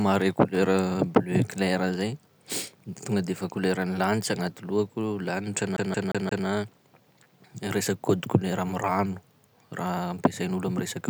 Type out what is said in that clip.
mahare kolera bleu clair zay tonga de fa kolerany lanitsa agnaty lohako, lanitra na resaky code kolera am' rano, raha ampiasain'olo am' resaky